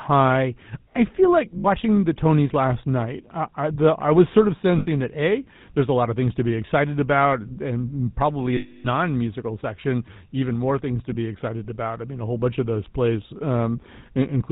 high i feel like watching the tonys last night i, I, the, I was sort of sensing that a there's a lot of things to be excited about and probably non-musical section even more things to be excited about i mean a whole bunch of those plays um, including